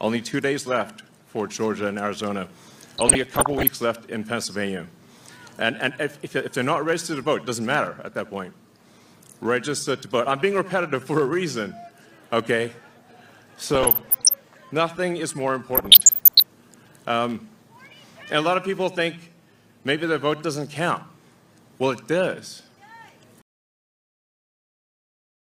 Only two days left for Georgia and Arizona. Only a couple weeks left in Pennsylvania. And, and if, if, they're not registered to vote, it doesn't matter at that point registered to vote. I'm being repetitive for a reason, okay? So nothing is more important. Um, and a lot of people think maybe their vote doesn't count. Well, it does,